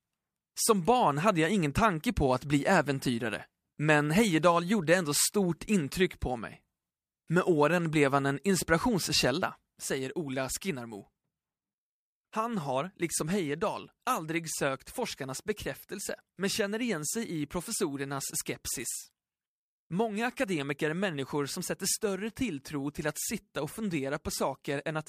Som barn hade jag ingen tanke på att bli äventyrare, men Heyerdahl gjorde ändå stort intryck på mig. Med åren blev han en inspirationskälla, säger Ola Skinnarmo. Han har, liksom Heyerdahl, aldrig sökt forskarnas bekräftelse, men känner igen sig i professorernas skepsis. Många akademiker är människor som sätter större tilltro till att sitta och fundera på saker än att